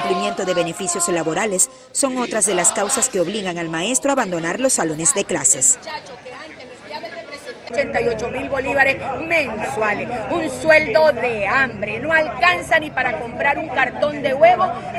incumplimiento de beneficios laborales son otras de las causas que obligan al maestro a abandonar los salones de clases. 88 mil bolívares mensuales, un sueldo de hambre, no alcanza ni para comprar un cartón de huevo que